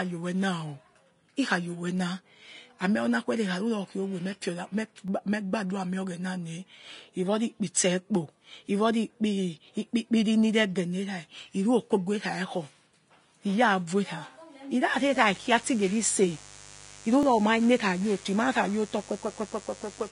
irayowena o ikhay orurena ami onu akuwe ra iraruro khiowe meh fiora mhe gbadus mior oghene nana ivori ikpitwe kpo ovori ikpikpi ri nira general irue okogha era akhor iravoirah irarenah khia sigeri ise iruror mai enerah your otor imara yo tor guegueguegueguegue